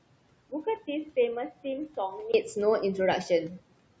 Booker T's famous theme song needs no introduction